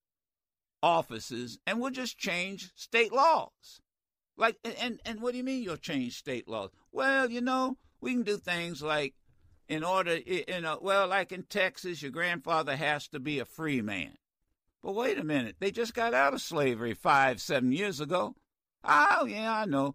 offices and we'll just change state laws. Like and and what do you mean you'll change state laws? Well, you know, we can do things like in order in a well, like in Texas, your grandfather has to be a free man. But wait a minute, they just got out of slavery five, seven years ago. Oh, yeah, I know.